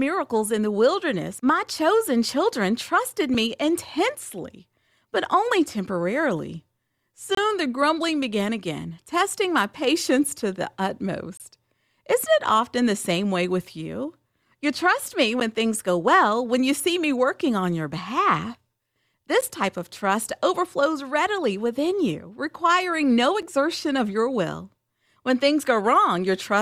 miracles in the wilderness, my chosen children trusted me intensely, but only temporarily. Soon the grumbling began again, testing my patience to the utmost. Isn't it often the same way with you? You trust me when things go well, when you see me working on your behalf. This type of trust overflows readily within you, requiring no exertion of your will. When things go wrong, your trust